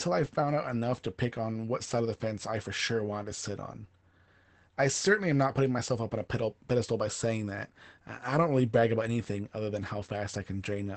I found out enough to pick on what side of the fence I for sure wanted to sit on. I certainly am not putting myself up on a pedestal by saying that. I don't really brag about anything other than how fast I can drain